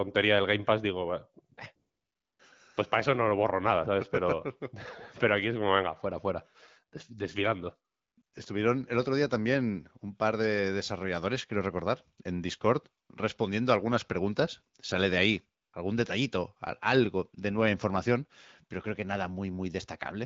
tontería del Game Pass, digo. Eh". pues para eso no lo borro nada, ¿sabes? Pero, pero aquí es como, venga, fuera, fuera. desfilando. Estuvieron el otro día también un par de desarrolladores, quiero recordar, en Discord, respondiendo algunas preguntas. Sale de ahí algún detallito, algo de nueva información, pero creo que nada muy, muy destacable.